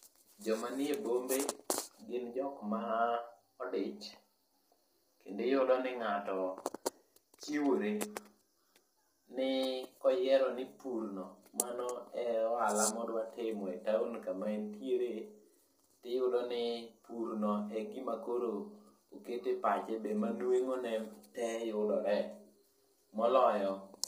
Joma nie bombe, gin jokma odich. Kendo iyudo ni ngáto chiwore ni koyero ni purno mano e ohala modwa timo e town kama en tiere, tiyudo ni purno e gima koro okete pache, be ema nwengóne tee yudore. Moloyo